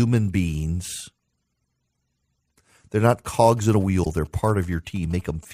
human beings, they're not cogs in a wheel, they're part of your team. Make them feel